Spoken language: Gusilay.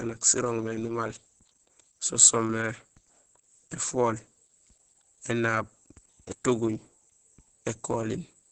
sanja sirooŋ mé numaal so soomé éfool, énaab, étuguñ, ékoling.